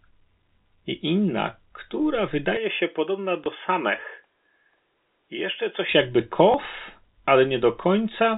i inna, która wydaje się podobna do samech. I jeszcze coś jakby kow, ale nie do końca,